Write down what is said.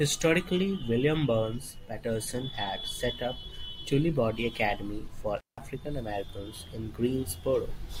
Historically William Burns Paterson had set up Tullibody Academy for African Americans in Greensboro.